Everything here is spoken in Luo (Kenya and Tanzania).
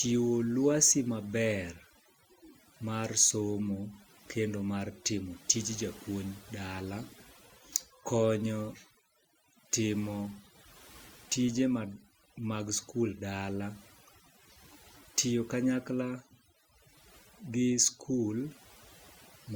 chiwo lwasi maber mar somo kendo mar timo tij japuonj dala, konyo timo tije mag mag skul dala , tiyo kanyakla gi skul